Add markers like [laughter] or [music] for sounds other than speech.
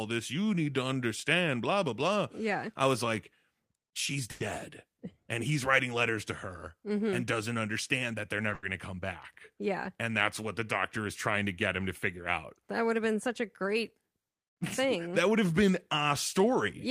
this. You need to understand, blah blah blah. Yeah. I was like, she's dead, and he's writing letters to her mm-hmm. and doesn't understand that they're never going to come back. Yeah. And that's what the doctor is trying to get him to figure out. That would have been such a great thing. [laughs] that would have been a story.